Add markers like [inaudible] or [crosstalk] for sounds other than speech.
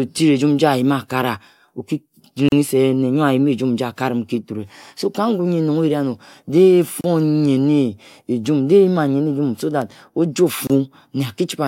etit ejum niji ajeni akara, Oki ringhe se en, nne nyo ayumi ejum njifa akarim ka eture. So [unintelligible] Ka ngun nyi nong eri-ano, de efon nyene ejun, de eyina nyen ejum so that [unintelligible] ojo-fu nne aki chibhe